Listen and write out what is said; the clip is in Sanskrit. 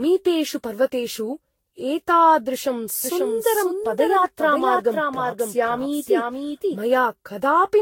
समीपेषु पर्वतेषु एतादृशं सुन्दरं पदयात्रामार्गं प्राप्स्यामि इति मया कदापि